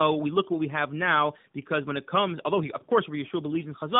we look what we have now because when it comes, although he, of course, Rabbi Yehoshua believes in